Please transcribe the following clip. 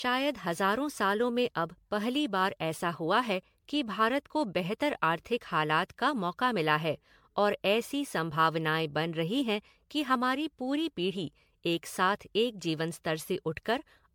शायद हजारों सालों में अब पहली बार ऐसा हुआ है कि भारत को बेहतर आर्थिक हालात का मौका मिला है और ऐसी संभावनाए बन रही हैं कि हमारी पूरी पीढ़ी एक साथ एक जीवनस्तर से उठकर